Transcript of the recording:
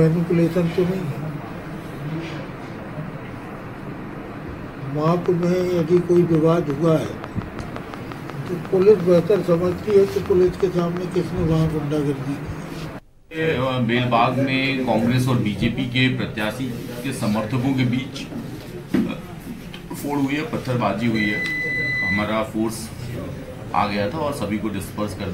manipulation तो नहीं है माप में यदि कोई विवाद हुआ है तो पुलिस बेहतर समझती है तो पुलिस के सामने किसने वहाँ गुंडागर्दी की बेलबाग में कांग्रेस और बीजेपी के प्रत्याशी के समर्थकों के बीच फोड़ हुई है पत्थरबाजी हुई है हमारा फोर्स आ गया था और सभी को डिस्पर्स कर